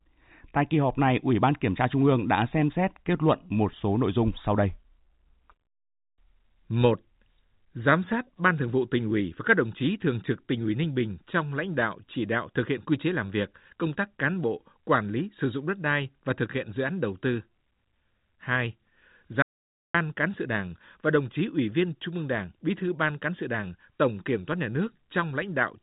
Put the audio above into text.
Tại kỳ họp này, Ủy ban Kiểm tra Trung ương đã xem xét kết luận một số nội dung sau đây. 1. Giám sát Ban Thường vụ tỉnh ủy và các đồng chí thường trực tỉnh ủy Ninh Bình trong lãnh đạo chỉ đạo thực hiện quy chế làm việc, công tác cán bộ, quản lý sử dụng đất đai và thực hiện dự án đầu tư. 2. Giám Ban Cán sự Đảng và đồng chí Ủy viên Trung ương Đảng, Bí thư Ban Cán sự Đảng, Tổng Kiểm toán Nhà nước trong lãnh đạo